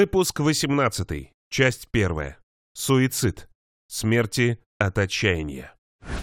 Выпуск 18. Часть 1. Суицид. Смерти от отчаяния.